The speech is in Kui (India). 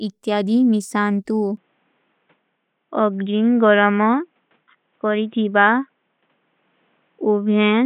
ଇତ୍ଯାଦୀ ମିଶାନ ତୂ। ଅଗ୍ଜିନ ଗରମ କରୀ ଥୀବା, ଉଭେନ